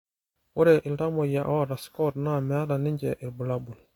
ore iltamoyia oota SCOT naa meeta ninche irbulabol